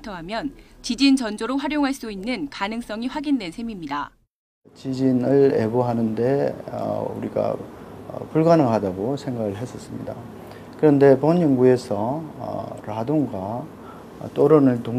모니터하면 지진 전조로 활용할 수 있는 가능성이 확인된 셈입니다. 지진을 예보하는데 어, 우리가 어, 불가능하다고 생각을 했었습니다. 그런데 본 연구에서 어, 라돈과 또론을